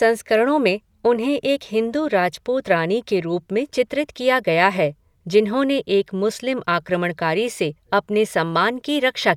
संस्करणों में, उन्हें एक हिंदू राजपूत रानी के रूप में चित्रित किया गया है, जिन्होंने एक मुस्लिम आक्रमणकारी से अपने सम्मान की रक्षा